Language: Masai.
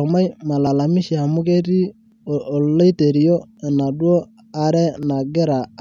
malalamishi amu ketii olirerio enaduo aare nangira